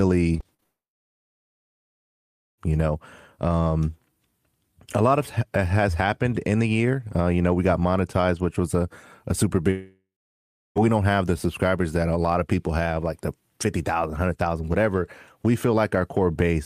really You know, um, a lot of has happened in the year. Uh, you know, we got monetized, which was a, a super big we don't have the subscribers that a lot of people have, like the 50,000, 100,000, whatever, we feel like our core base